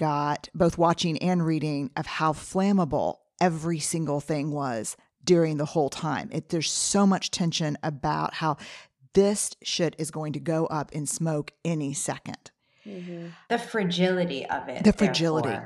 got both watching and reading of how flammable every single thing was during the whole time. It, there's so much tension about how this shit is going to go up in smoke any second. Mm-hmm. The fragility of it. The fragility.